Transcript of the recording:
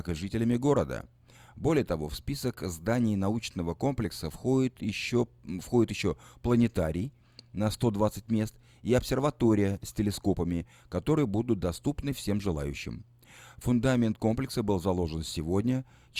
и жителями города. Более того, в список зданий научного комплекса входит еще, входит еще планетарий на 120 мест и обсерватория с телескопами, которые будут доступны всем желающим. Фундамент комплекса был заложен сегодня.